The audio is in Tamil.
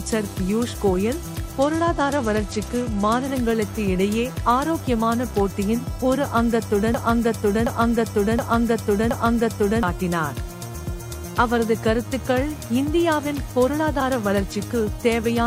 அமைச்சர் பியூஷ் கோயல் பொருளாதார வளர்ச்சிக்கு மாநிலங்களுக்கு இடையே ஆரோக்கியமான போட்டியின் ஒரு அங்கத்துடன் காட்டினார் அவரது கருத்துக்கள் இந்தியாவின் பொருளாதார வளர்ச்சிக்கு தேவையான